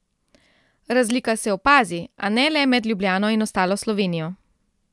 Razlika se opazi, a ne le med Ljubljano in ostalo Slovenijo.